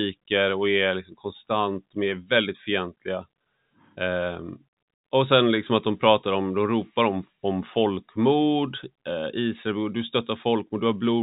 skriker och är liksom konstant med väldigt fientliga. Eh, och sen liksom att de pratar om, de ropar om, om folkmord, eh, Israel, du stöttar folkmord, du har blod